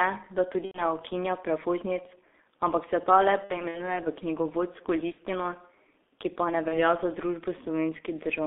da tudi ukinja prevoznic, ampak se ta le preimenuje v knjigovodsko listino, ki pa ne velja za družbo Slovenski